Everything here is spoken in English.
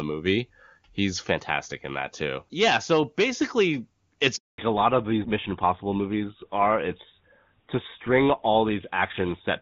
movie. He's fantastic in that too. Yeah, so basically, it's like a lot of these Mission Impossible movies are. It's to string all these action set